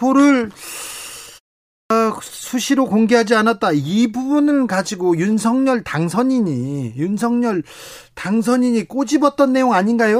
어, 수시로 공개하지 않았다. 이 부분을 가지고 윤석열 당선인이 윤석열 당선인이 꼬집었던 내용 아닌가요?